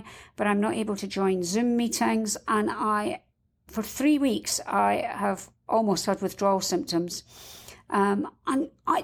but I'm not able to join Zoom meetings. And I, for three weeks, I have almost had withdrawal symptoms. Um, and it